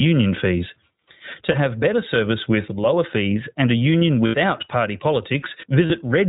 union fees. To have better service with lower fees and a union without party politics, visit